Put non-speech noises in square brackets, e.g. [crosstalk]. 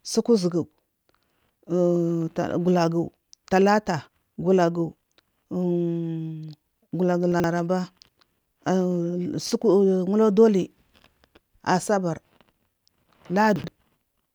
suku uzugu, [hesitation] ugulagu, tala ta gulag, u u gulagu laraba, [hesitation] u suku gorodoli, asabar, ladu.